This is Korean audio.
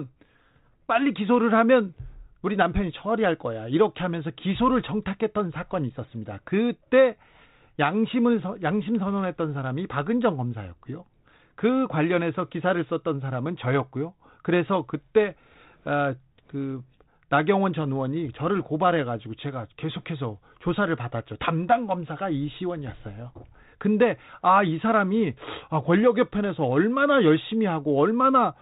빨리 기소를 하면 우리 남편이 처리할 거야 이렇게 하면서 기소를 청탁했던 사건이 있었습니다. 그때 양심을 양심 선언했던 사람이 박은정 검사였고요. 그 관련해서 기사를 썼던 사람은 저였고요. 그래서 그때 어, 그 나경원 전 의원이 저를 고발해가지고 제가 계속해서 조사를 받았죠. 담당 검사가 이시원이었어요. 근데 아 이 사람이 아 권력의 편에서 얼마나 열심히 하고 얼마나